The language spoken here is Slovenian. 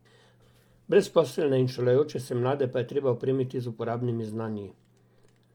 Brezposelne in šolajoče se mlade pa je treba opremiti z uporabnimi znanji.